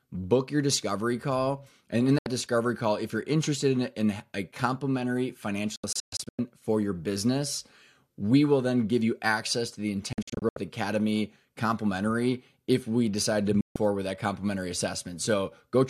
book your discovery call and in that discovery call, if you're interested in, in, a complimentary financial assessment for your business, we will then give you access to the Intentional Growth Academy complimentary if we decide to move forward with that complimentary assessment. So go